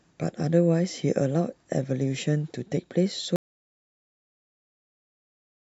but otherwise he allowed evolution to take place so